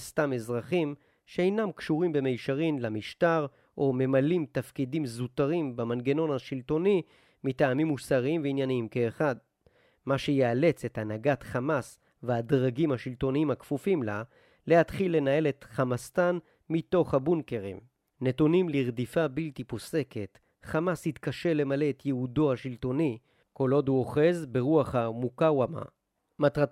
בסתם אזרחים, שאינם קשורים במישרין למשטר או ממלאים תפקידים זוטרים במנגנון השלטוני מטעמים מוסריים וענייניים כאחד. מה שיאלץ את הנהגת חמאס והדרגים השלטוניים הכפופים לה להתחיל לנהל את חמאסטן מתוך הבונקרים. נתונים לרדיפה בלתי פוסקת, חמאס יתקשה למלא את ייעודו השלטוני, כל עוד הוא אוחז ברוח המוקאוומה, מטרתה